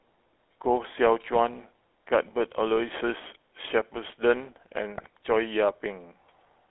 Koh Seow Chuan Cuthbert Aloysius Shepherdson and Chow Yian Ping